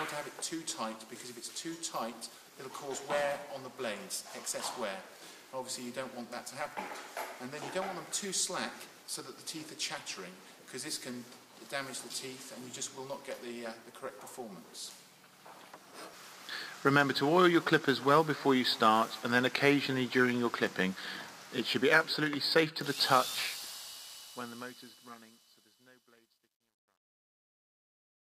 want to have it too tight, because if it's too tight, it'll cause wear on the blades, excess wear. Obviously, you don't want that to happen. And then you don't want them too slack so that the teeth are chattering, because this can damage the teeth and you just will not get the, uh, the correct performance. Remember to oil your clippers well before you start and then occasionally during your clipping. It should be absolutely safe to the touch when the motor's running so there's no blade sticking in front.